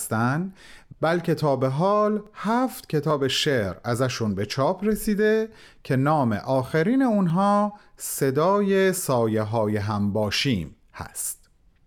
هستند بلکه تا به حال هفت کتاب شعر ازشون به چاپ رسیده که نام آخرین اونها صدای سایه های همباشیم هست